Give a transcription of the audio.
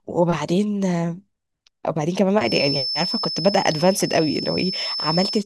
وبعدين وبعدين كمان بقى يعني عارفه كنت بادئه ادفانسد قوي اللي هو ايه عملت